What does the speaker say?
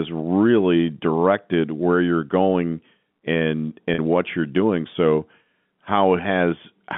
really directed where you're going and and what you're doing. So how has